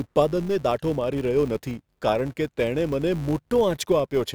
ઉત્પાદનને દાટો મારી રહ્યો નથી કારણ કે તેણે મને મોટો આંચકો આપ્યો છે.